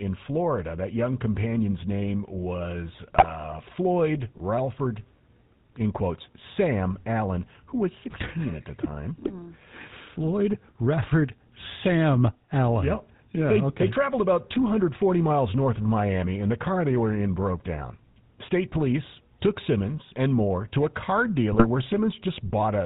in Florida. That young companion's name was uh, Floyd Ralford, in quotes, Sam Allen, who was 16 at the time. Hmm. Floyd Ralford Sam Allen. Yep. Yeah, they, okay. they traveled about 240 miles north of Miami, and the car they were in broke down. State police took Simmons and Moore to a car dealer where Simmons just bought a,